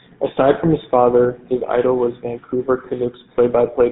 Aside from his father, his idol was Vancouver Canucks play-by-play